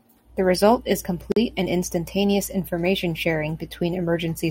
The result is complete and instantaneous information sharing between emergency